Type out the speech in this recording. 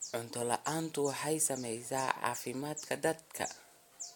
Cunto la'aantu waxay saamaysaa caafimaadka dadka.